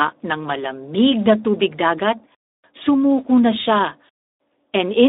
ng malamig na tubig dagat, sumuko na siya And in